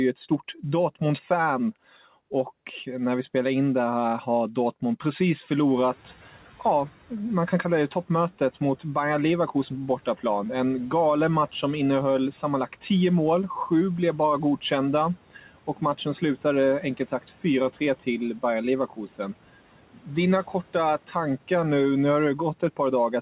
ju ett stort Dortmund-fan. Och när vi spelar in det här har Dortmund precis förlorat, ja, man kan kalla det toppmötet mot Bayer Leverkusen på bortaplan. En galen match som innehöll sammanlagt 10 mål, sju blev bara godkända. Och matchen slutade enkelt sagt 4-3 till Bayer Leverkusen. Dina korta tankar nu, nu har det gått ett par dagar